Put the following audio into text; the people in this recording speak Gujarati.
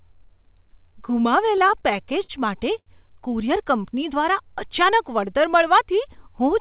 ગુમાવેલા પેકેજ માટે કુરિયર કંપની દ્વારા અચાનક વળતર મળવાથી હું